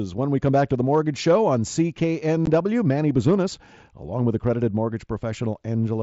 When we come back to the Mortgage Show on CKNW, Manny Bazunas, along with accredited mortgage professional Angela